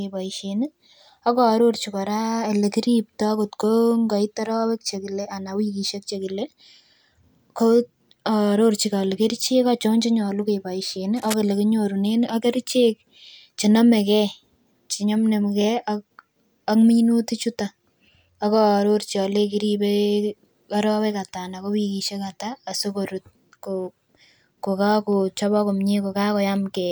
kepoishen akaarorchi kora ole kiriptoi kotkongoit arowek chekile ala ko wikishe chekile ko aarorchin ale kerchek aachon che nyolu keboishen ak ole kinyorune ak kerchek chenameke chenyumnyum ak minutik chuton akaarorchi alei kiribe arowek ata ana ko wikishe ata asikorut kokakochopok komie kokakoyam